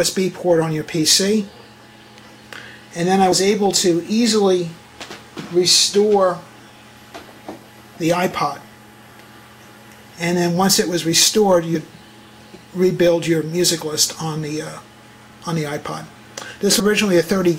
USB port on your PC. And then I was able to easily restore the iPod. And then once it was restored, you could rebuild your music list on the uh, on the iPod. This originally a 30